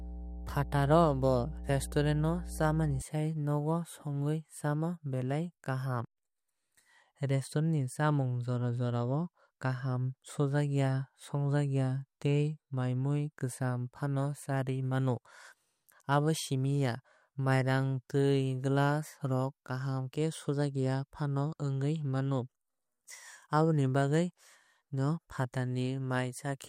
Fataro ba restutant o chamasai nogo songwui chama belai kaham. Resturant ni chamung jora jora o kaham sujakya songjakya tei mai mui kwcham fano charwui mano. Abo siming ya mairang tui glass rok kaham sujak ya fano ongui mano. Aboni bagwui no fatar ni mai chakhe